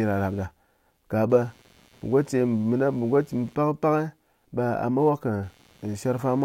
rápráp ɗa kaɓe goche ɓe gha met wok kɨ sher fa mwa